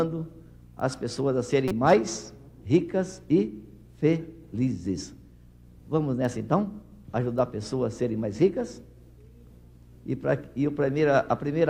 as pessoas a serem mais ricas e felizes. Vamos nessa então? Ajudar pessoas a serem mais ricas? E, pra, e primeira, a primeira